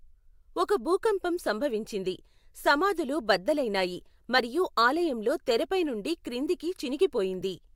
ఒక భూకంపం సంభవించింది, సమాధులు బద్దలైనాయి మరియు ఆలయంలో తెర పై నుండి క్రిందికి చినిగిపోయింది.